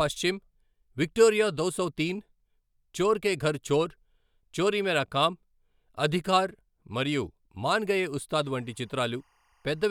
పశ్చిమ, విక్టోరియా దో సౌ తీన్ , చోర్ కే ఘర్ చోర్, చోరీ మేరా కామ్, అధికార్ మరియు మాన్ గయే ఉస్తాద్ వంటి చిత్రాలు పెద్ద